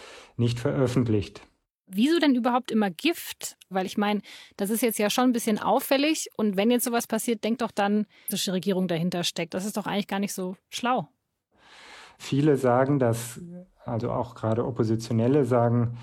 nicht veröffentlicht. Wieso denn überhaupt immer Gift? Weil ich meine, das ist jetzt ja schon ein bisschen auffällig. Und wenn jetzt sowas passiert, denkt doch dann russische Regierung dahinter steckt. Das ist doch eigentlich gar nicht so schlau. Viele sagen, dass, also auch gerade Oppositionelle sagen,